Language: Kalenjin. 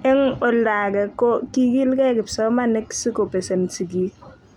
eng olda age ko kikilgei kipsomanik si ko pesen sigik